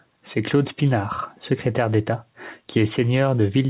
c'est Claude Pinart, secrétaire d'État, qui est seigneur de